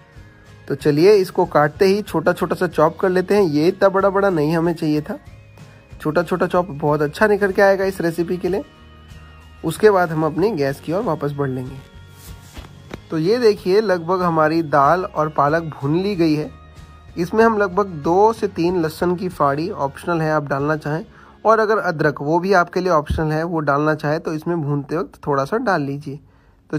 तो चलिए इसको काटते ही छोटा छोटा सा चॉप कर लेते हैं ये इतना बड़ा बड़ा नहीं हमें चाहिए था छोटा छोटा चॉप बहुत अच्छा निकल के आएगा इस रेसिपी के लिए उसके बाद हम अपनी गैस की ओर वापस बढ़ लेंगे तो ये देखिए लगभग हमारी दाल और पालक भून ली गई है इसमें हम लगभग दो से तीन लहसुन की फाड़ी ऑप्शनल है आप डालना चाहें और अगर अदरक वो भी आपके लिए ऑप्शनल है वो डालना चाहे तो इसमें भूनते वक्त थोड़ा सा डाल लीजिए तो